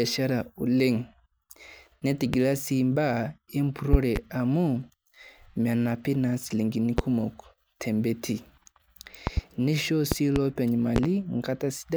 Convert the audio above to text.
biasharaa oleng neting'ilaa sii mbaa e mpurore amu menapii naa silingini kumook te mbeeti. Neishoo sii lopeny' maali nkaata sidaai